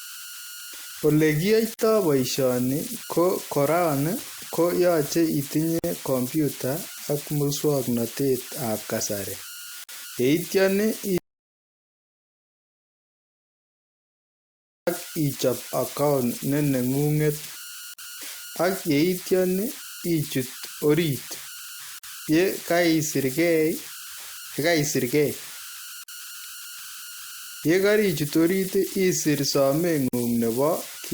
Ole kiyaitaa boisioni ko korong ii ko yachei itinyei [computer] ak musangnatet ab kasari yeityaan ii akichaap account ne nengunget ak yeityaan ii ichuut oriit ye kaisiirgei ye kaichuut oriit ii isiir sameenguung nebo